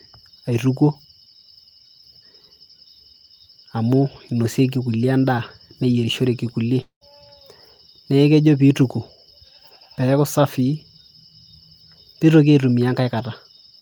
aitukuo amu inosieki kulie endaa neyerishoreki kulie nee kejo piituku peeku safi piitoki aitumia enkae kata.